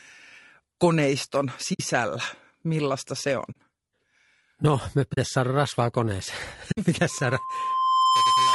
koneiston sisällä. Millaista se on? No, me pitäisi saada rasvaa koneeseen. pitäisi saada tuota, se